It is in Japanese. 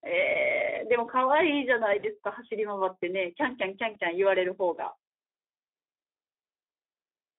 えー、でもかわいいじゃないですか、走り回ってね。キャンキャンキャキャン言われる方が。